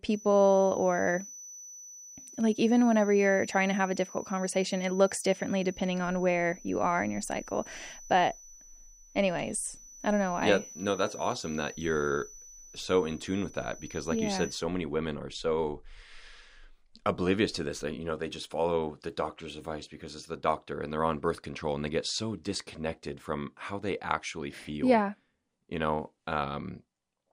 people or like even whenever you're trying to have a difficult conversation, it looks differently depending on where you are in your cycle. But anyways, I don't know why. Yeah, no, that's awesome that you're so in tune with that because like yeah. you said so many women are so oblivious to this that you know they just follow the doctor's advice because it's the doctor and they're on birth control and they get so disconnected from how they actually feel yeah you know um